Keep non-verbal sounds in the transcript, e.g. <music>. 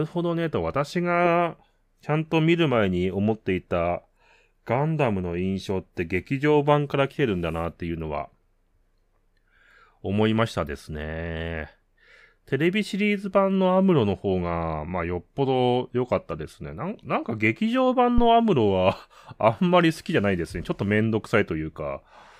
ほどね、と私がちゃんと見る前に思っていたガンダムの印象って劇場版から来てるんだなっていうのは、思いましたですね。テレビシリーズ版のアムロの方が、まあよっぽど良かったですね。なんなんか劇場版のアムロは <laughs> あんまり好きじゃないですね。ちょっとめんどくさいというか、